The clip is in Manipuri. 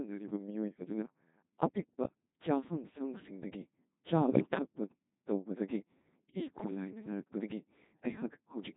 ꯌꯨꯝꯂꯣꯟꯅꯔꯤꯕ ꯃꯤꯑꯣꯏ ꯑꯗꯨꯅ ꯑꯄꯤꯛꯄ ꯆꯥꯐꯝꯁꯪꯁꯤꯡꯗꯒꯤ ꯆꯥꯕ-ꯊꯛꯄ ꯇꯧꯕꯗꯒꯤ ꯏꯀꯣꯂꯥꯏꯅ ꯅꯥꯔꯛꯄꯗꯒꯤ ꯑꯩꯍꯥꯛ ꯍꯧꯖꯤꯛꯇꯤ